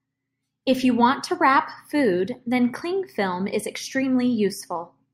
If you want to wrap food, then clingfilm is extremely useful